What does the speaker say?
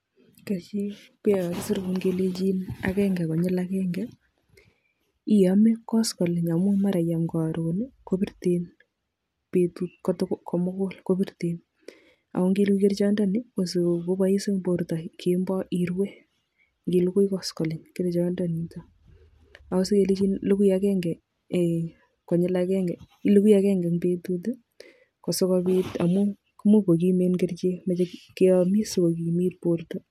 koyoo kakisirun kelejin agenge konyil agenge iome koskoliny amu mara iam karon[ii] kobirten betut komugul kobirten akongele kerchondoni kosiko kobois eng borto kemboi irue ngilugui koskoliny kerchondonitok agose kelenjin lugui agenge konyil agenge ilugui agenge eng betut[ii] kosokobit amu imuch kokimen kerchek meche keamis siko kimiit borto